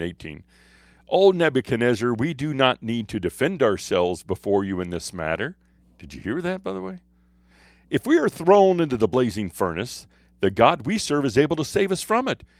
18. O Nebuchadnezzar, we do not need to defend ourselves before you in this matter. Did you hear that, by the way? If we are thrown into the blazing furnace, the God we serve is able to save us from it,